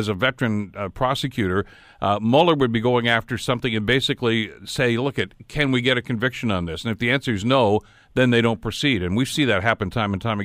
as a veteran uh, prosecutor, uh, Mueller would be going after something and basically say, look, at can we get a conviction on this? And if the answer is no, then they don't proceed. And we see that happen time and time